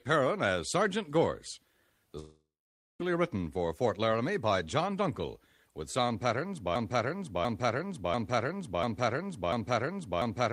Perrin as Sergeant Gorse. The specially written for Fort Laramie by John Dunkel, with sound patterns by